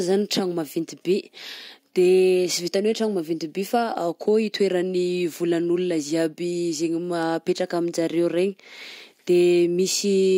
zany tragno maventy be, de sy vitany hoe tragno maventy bi fa akao itoeran' ny volan'olona ziaby zaigny ma- apetraka amin-jareo regny, de misy